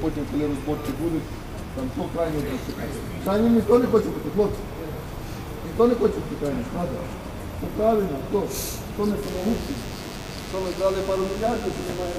потім, коли розборки будуть, там хто ну, крайній прочекає. Крайній ніхто не хоче бути, хлопці. Ніхто не хоче бути крайнім, правда? Це правильно, хто? Хто не самогубці? Що ми дали пару мільярдів, що не має